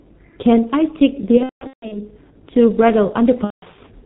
Can I Take The M R T to Braddell Underpass